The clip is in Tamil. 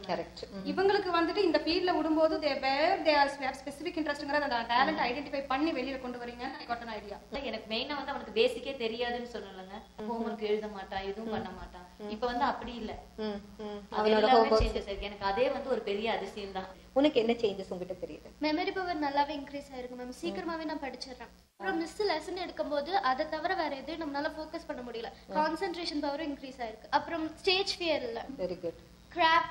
கரெக்ட் இவங்களுக்கு வந்துட்டு இந்த ஃபீல்ட்ல விடும்போது தே வேர் தே ஆர் வேர் ஸ்பெசிஃபிக் இன்ட்ரெஸ்ட்டுங்கிறத அந்த டேலண்ட் ஐடென்டிஃபை பண்ணி வெளியில கொண்டு வரீங்கன்னு ஐ காட்டன் ஐடியா எனக்கு மெயினா வந்து அவனுக்கு பேசிக்கே தெரியாதுன்னு சொல்லலைங்க ஹோம்ஒர்க் எழுத மாட்டான் எதுவும் பண்ண மாட்டான் இப்போ வந்து அப்படி இல்ல அவனோட எனக்கு அதே வந்து ஒரு பெரிய அதிசயம் தான் உனக்கு என்ன சேஞ்சஸ் உங்ககிட்ட தெரியுது மெமரி பவர் நல்லாவே இன்க்ரீஸ் ஆயிருக்கு மேம் சீக்கிரமாவே நான் படிச்சிடுறேன் அப்புறம் மிஸ் லெசன் எடுக்கும்போது அதை தவிர வேற எதுவும் நம்மளால ஃபோக்கஸ் பண்ண முடியல கான்சென்ட்ரேஷன் பவரும் இன்க்ரீஸ் ஆயிருக்கு அப்புறம் ஸ்டேஜ் ஃபியர் இல்லை வெரி குட் கிராஃப்ட்ஸ்